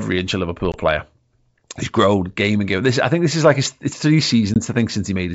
every inch a Liverpool player he's grown game and game. This I think this is like his, it's three seasons I think since he made his